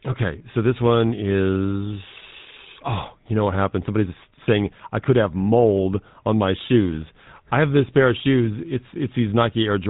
okay, so this one is. Oh, you know what happened? Somebody's saying I could have mold on my shoes. I have this pair of shoes. It's it's these Nike Air